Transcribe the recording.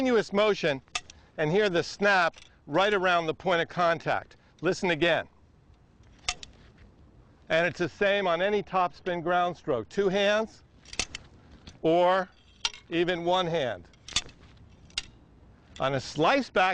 motion, and hear the snap right around the point of contact. Listen again. And it's the same on any topspin ground stroke. Two hands or even one hand. On a slice backhand,